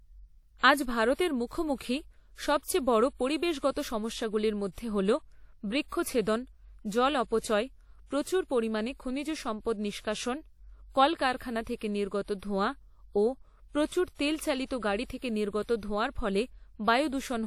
আজ ভারতের মুখোমুখি সবচেয়ে বড় পরিবেশগত সমস্যাগুলির মধ্যে হল বৃক্ষছেদন, জল অপচই, প্রচুর পরিমাণে খনিজ সম্পদ নিষ্কাশন, কলকারখানা থেকে নির্গত ধোঁয়া ও প্রচুর তেলচালিত গাড়ি থেকে নির্গত ধোঁয়ার ফলে বায়ুদূষণ